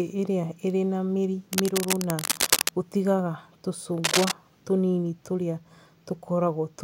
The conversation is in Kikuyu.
ĩrĩa ĩrĩ na mĩri mĩrũrũ na gũtigaga tũcungwa tũnini tũrĩa tũkoragwo